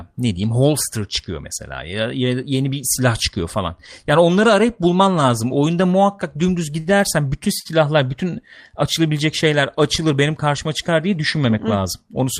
Ne diyeyim? Holster çıkıyor mesela. Ya, ya, yeni bir silah çıkıyor falan. Yani onları arayıp bulman lazım. Oyunda muhakkak dümdüz gidersen bütün silahlar, bütün açılabilecek şeyler açılır, benim karşıma çıkar diye düşünmemek Hı. lazım. Onu